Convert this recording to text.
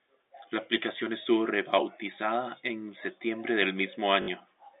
La aplicación estuvo rebautizada en septiembre del mismo año.